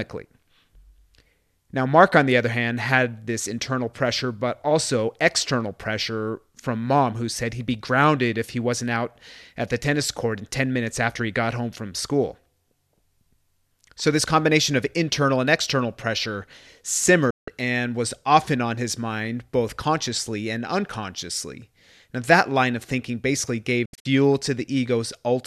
Now, Mark, on the other hand, had this internal pressure, but also external pressure from mom who said he'd be grounded if he wasn't out at the tennis court in 10 minutes after he got home from school. So, this combination of internal and external pressure simmered and was often on his mind, both consciously and unconsciously. Now, that line of thinking basically gave fuel to the ego's